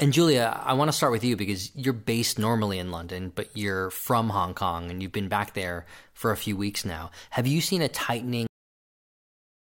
And Julia, I want to start with you because you're based normally in London, but you're from Hong Kong and you've been back there for a few weeks now. Have you seen a tightening restrictions